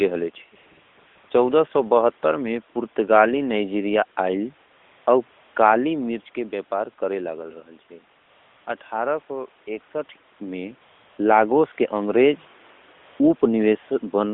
हाले छे। चौदह सौ बहत्तर में पुर्तगाली नाइजीरिया आए। और पहले यूरोपीय बने अठारह सौ इकसठ में। ये क्षेत्र ब्रिटिश नियंत्रण में